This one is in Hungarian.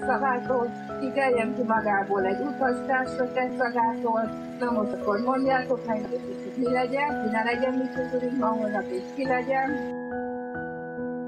szavától, kikeljem ki magából egy utasztásra test szagától. Na most akkor mondjátok meg, hogy mi legyen, ki ne legyen, mi közülünk ma holnap is ki legyen.